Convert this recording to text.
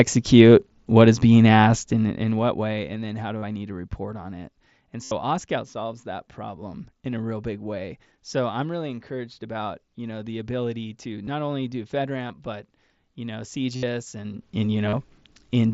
execute what is being asked in in what way, and then how do I need to report on it. And so OSCAL solves that problem in a real big way. So I'm really encouraged about you know the ability to not only do FedRAMP but you know CJIS and and you know in